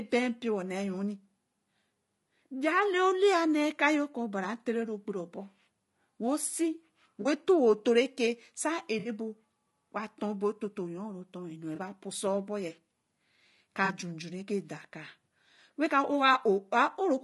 ben mpīor neyoni. jah līa liar neī kayo ko oba ri doreru ogbare obōō wosī tooto re ke waī arebōō wah ton be tooto yon akā jun jun re ke daka weh ka. wah re